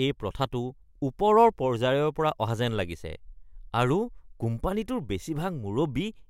এই প্ৰথাটো ওপৰৰ পৰ্যায়ৰ পৰা অহা যেন লাগিছে আৰু কোম্পানীটোৰ বেছিভাগ মুৰব্বী